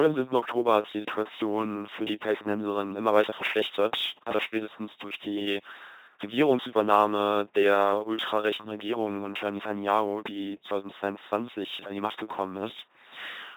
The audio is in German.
dem 7. Oktober hat sich die Situation für die Palästinenserinnen immer weiter verschlechtert, aller spätestens durch die Regierungsübernahme der ultrarechten Regierung unter Netanyahu, die 2022 an die Macht gekommen ist.